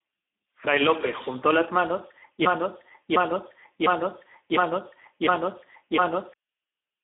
fray Lope juntó las manos y